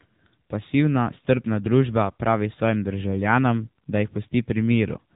Pasivna strpna družba pravi svojim državljanom, da jih pusti pri miru,